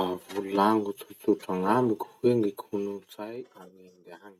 volagno tsotsotra gn'amiko hoe gny kolotsay an'Inde agny?